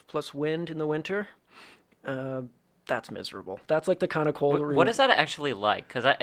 plus wind in the winter. Uh, that's miserable. That's like the kind of cold. what is that actually like? Because I,